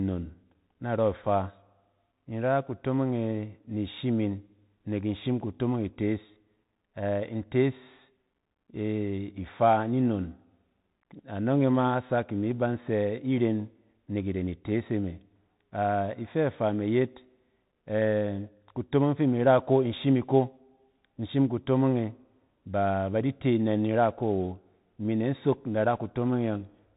nnon narↄ ifaa. In ra kutomong e ni shim in nek in shim kutomong itees. ɛ in tees e-ifa ninon, anↄng e ma sak imi ban sɛ iren nek irẻn itees e me. A-ifɛ faa me yet, ɛ-kutomong ↄng fi mi ra ko, in shim iko. In shim kutomong e b aba di te nɛn ni in ra ko awo. Imi ne in sok in da ra kutomong e yↄng.